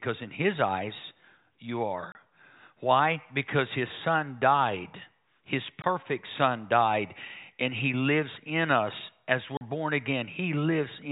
because in His eyes, you are. Why? Because His Son died. His perfect Son died, and He lives in us as we're born again. He lives